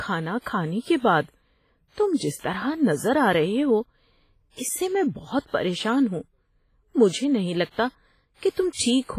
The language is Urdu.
کھانا کھانے کے بعد تم جس طرح نظر آ رہے ہو اس سے میں پریشان ہوں۔ مجھے نہیں لگتا کہ تم ٹھیک